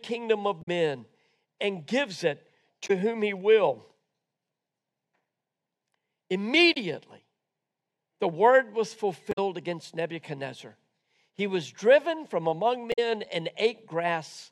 kingdom of men and gives it to whom he will. Immediately, the word was fulfilled against Nebuchadnezzar. He was driven from among men and ate grass